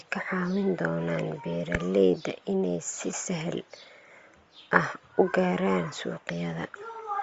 ka caawin doonaan beeralayda inay si sahal ah u gaaraan suuqyada.